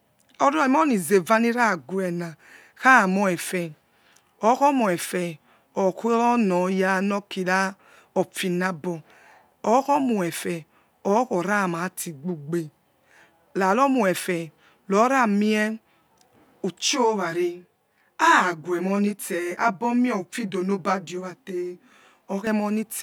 orime oni zem niraguens kha morfe okno omoife okorojnoya nakira ofinabo okho omorfe okorameti gbugbe meri omoife rova miguchioware ans guemor nitse abomie ufidono, vanke ows be okhe monitse,